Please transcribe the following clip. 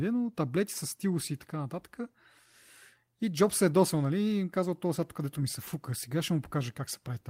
но таблети с стилуси и така нататък. И Джоб се е досъл, нали, и им казал, то сега където ми се фука, сега ще му покажа как се прави